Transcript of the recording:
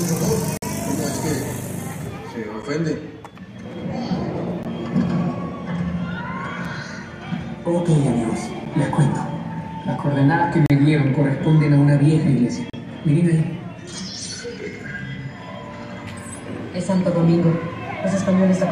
un robot. No, es que... se ofende. Ok, amigos, les cuento. Las coordenadas que me dieron corresponden a una vieja iglesia. Miren ahí. Es Santo Domingo. Los españoles la